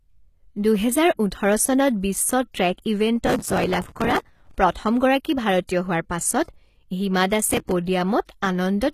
দুহেজাৰ ওঠৰ চনত বিশ্ব ট্ৰেক ইভেণ্টত জয়লাভ কৰা প্ৰথমগৰাকী ভাৰতীয় হোৱাৰ পাছত হিমা দাসে প'ডিয়ামত আনন্দত